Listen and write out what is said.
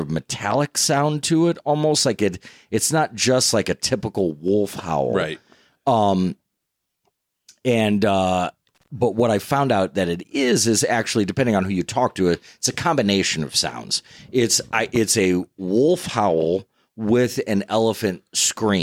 of metallic sound to it, almost like it it's not just like a typical wolf howl. Right. Um and uh but what I found out that it is is actually depending on who you talk to, it's a combination of sounds. It's I, it's a wolf howl with an elephant scream.